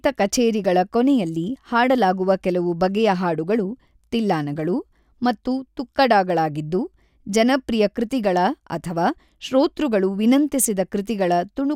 ಕಛೇರಿಗಳ ಕೊನೆಯಲ್ಲಿ ಹಾಡಲಾಗುವ ಕೆಲವು ಬಗೆಯ ಹಾಡುಗಳು ತಿಲ್ಲಾನಗಳು ಮತ್ತು ತುಕ್ಕಡಾಗಳಾಗಿದ್ದು - ಜನಪ್ರಿಯ ಕೃತಿಗಳ ಅಥವಾ ಶ್ರೋತೃಗಳು ವಿನಂತಿಸಿದ ಕೃತಿಗಳ